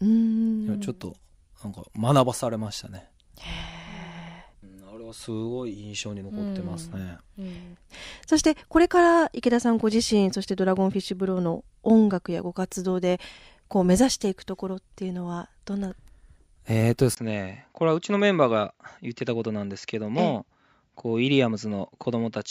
ちょっとなんか学ばされましたね。えあれはすごい印象に残ってますね、うんうん、そしてこれから池田さんご自身そしてドラゴンフィッシュブローの音楽やご活動でこう目指していくところっていうのはどんなえっ、ー、とですねこれはうちのメンバーが言ってたことなんですけども、こうウィリアムズの子供たち